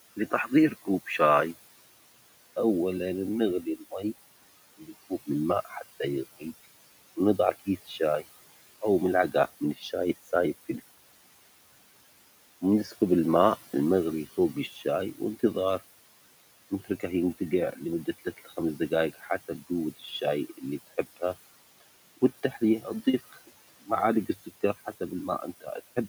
لتحضير كوب شاي، أولاً بنغلي المي كوب من الماء حتى يغلي، ونضع كيس شاي أو ملعجة من الشاي السايب في الكوب، بنسكب الماء المغلي فوج الشاي وانتظار نتركه يتنجع لمدة ثلاث إلي خمس دجائج حسب جوة الشاي اللي بتحبها، والتحلية تضيف معالج السكر حسب ما أنت تحبه.